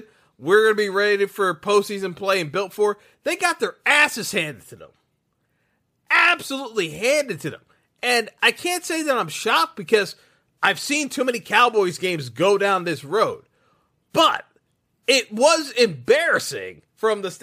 we're going to be ready for postseason play and built for. They got their asses handed to them, absolutely handed to them. And I can't say that I'm shocked because I've seen too many Cowboys games go down this road, but it was embarrassing from the